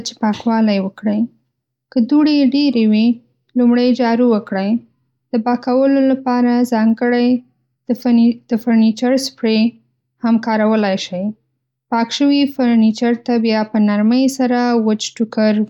چې پاکوالی وکړئ. که دوړې ډېرې وي، لومړی جارو وکړئ. د پاکولو لپاره ځانګړی د فرني - د فرنیچر سپرې هم کارولای شئ. پاک شوي فرنیچر ته بیا په نرمۍ سره وچ ټوکر